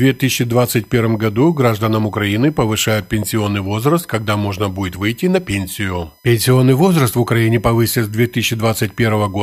2021 году гражданам Украины повышают пенсионный возраст, когда можно будет выйти на пенсию. Пенсионный возраст в Украине повысится с 2021